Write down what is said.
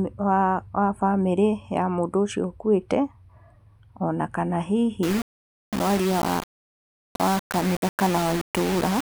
wa bamĩrĩ ya mũndũ ũcio ũkuĩte ona kana hihi mwaria wa kanitha kana wa itũra.